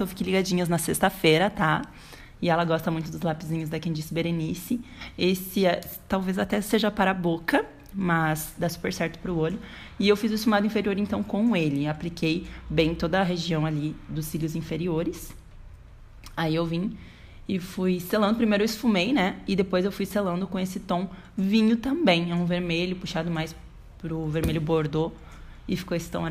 fiquem ligadinhas na sexta-feira, tá? E ela gosta muito dos lapisinhos da Disse Berenice. Esse é, talvez até seja para a boca, mas dá super certo para o olho. E eu fiz o esfumado inferior então com ele, apliquei bem toda a região ali dos cílios inferiores. Aí eu vim e fui selando. Primeiro eu esfumei, né? E depois eu fui selando com esse tom vinho também. É um vermelho puxado mais pro vermelho bordeaux e ficou esse tom